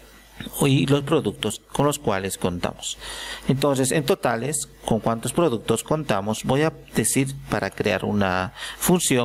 y los productos con los cuales contamos. Entonces en totales con cuántos productos contamos, voy a decir para crear una función